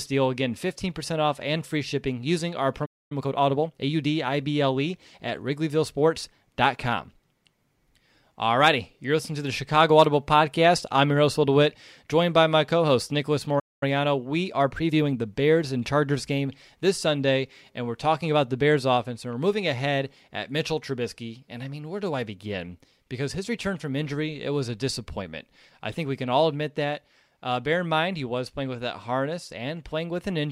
deal. Again, 15% off and free shipping using our promo code Audible, A U D I B L E, at WrigleyvilleSports.com. Alrighty, you're listening to the Chicago Audible Podcast. I'm your host, Will DeWitt, joined by my co-host, Nicholas Moriano. We are previewing the Bears and Chargers game this Sunday, and we're talking about the Bears offense, and we're moving ahead at Mitchell Trubisky. And I mean, where do I begin? Because his return from injury, it was a disappointment. I think we can all admit that. Uh, bear in mind, he was playing with that harness and playing with an